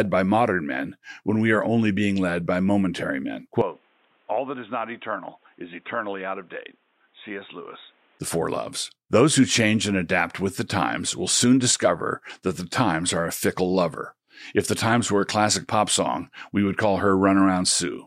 by modern men when we are only being led by momentary men. Quote, All that is not eternal is eternally out of date. C.S. Lewis, the four loves. Those who change and adapt with the times will soon discover that the times are a fickle lover. If the times were a classic pop song, we would call her Runaround Sue.